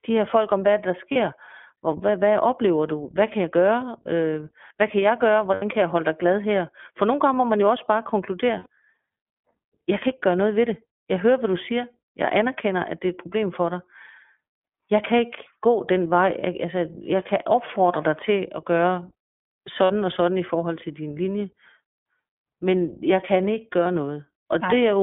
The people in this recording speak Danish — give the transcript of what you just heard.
de her folk om, hvad der sker. Og hvad, hvad oplever du? Hvad kan jeg gøre? Øh, hvad kan jeg gøre? Hvordan kan jeg holde dig glad her? For nogle gange må man jo også bare konkludere, jeg kan ikke gøre noget ved det. Jeg hører, hvad du siger. Jeg anerkender, at det er et problem for dig. Jeg kan ikke gå den vej. Altså, jeg kan opfordre dig til at gøre sådan og sådan i forhold til din linje, men jeg kan ikke gøre noget. Og Nej. det er jo